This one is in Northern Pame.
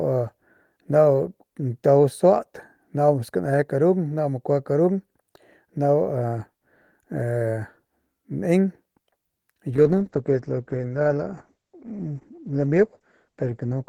nau a neng yunant lu ke nda ya lamp pero nu